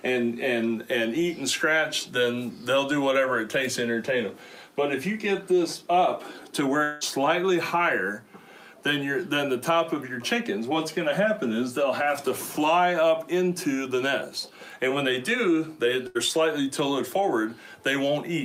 and and and eat and scratch, then they'll do whatever it takes to entertain them. But if you get this up to where slightly higher, then your then the top of your chickens, what's going to happen is they'll have to fly up into the nest. And when they do, they, they're slightly tilted forward, they won't